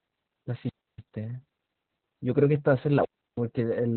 la siguiente. Yo creo que esta va a ser la porque el,